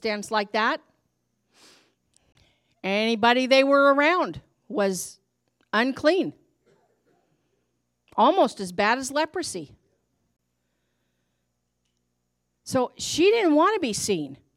like that, anybody they were around was unclean almost as bad as leprosy. So she didn't want to be seen.